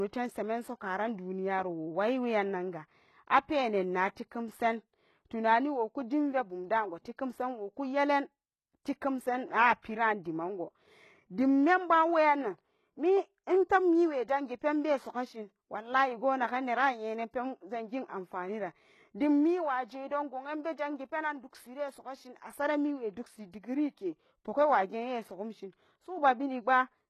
bonetem semenso karan duniyawa wayi weyan nanga apenen natikemsan tuniniwo katunanve bumdago tikamsanwo kuyelan tikemsen an apera, dimango dim memba weyannan mi itebmiwe jangipen besogashin wallahi gonagan neran ayenen pen jangin anfaniran dim miwa jidon gowonbe jangi penan duksirire sogashin, asaren miwe duksi degree ke pogawage esogumshi suba binigba